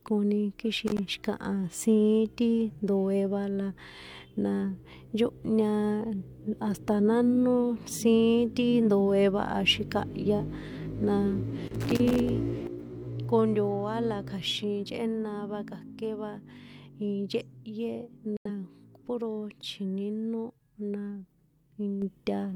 tꞌikoni kixin xi̱kaha siín ti ndoe̱ va la, na nchónhñaaaa, hasta nánó siín ti ndoe̱ va a xikahya, na ti kontoá la kja̱xin chꞌéna va ka̱ké va iyéhyé ko puro chje̱nínó na inta